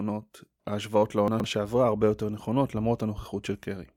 נכונות, ההשוואות לעונה שעברה הרבה יותר נכונות למרות הנוכחות של קרי.